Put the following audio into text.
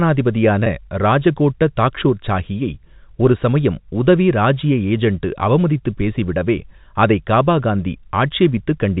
சமஸ்தானாதிபதியான ராஜகோட்ட தாக்ஷுர் சாஹியை ஒரு சமயம் உதவி ராஜிய ஏஜெண்டு அவமதித்துப் பேசிவிடவே அதை கபா காந்தி ஆட்சேபித்து